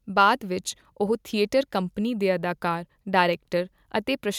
ਬਾਅਦ ਵਿੱਚ ਉਹ ਥੀਏਟਰ ਕੰਪਨੀ ਦੇ ਅਦਾਕਾਰ, ਡਾਇਰੈਕਟਰ ਅਤੇ